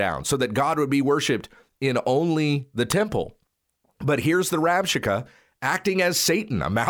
down so that God would be worshipped in only the temple. But here's the Rabshakeh acting as Satan, a